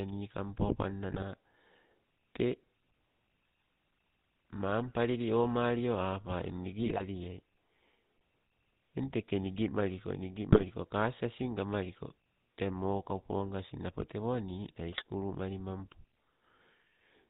nikampo panna te mampalili omalio, apaa eng nigi laliai. Eng teke nigi maliko, nigi maliko kas asing gamaliko, tee mokoponga asing napo tewo nai nii sukulu malimampo